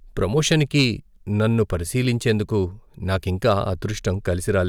ప్రమోషన్కి నన్ను పరిశీలించేందుకు నాకింకా అదృష్టం కలిసి